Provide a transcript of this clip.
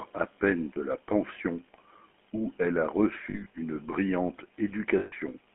à peine de la pension, ou elle a reçu une brillante éducation.